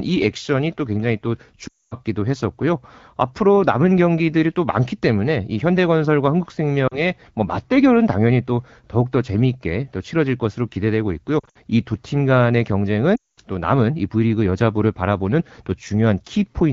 이 액션이 또 굉장히 또 주목받기도 했었고요. 앞으로 남은 경기들이 또 많기 때문에 이 현대건설과 한국생명의 뭐 맞대결은 당연히 또 더욱더 재미있게 또 치러질 것으로 기대되고 있고요. 이 두 팀 간의 경쟁은 또 남은 이 V리그 여자부를 바라보는 또 중요한 키포인트가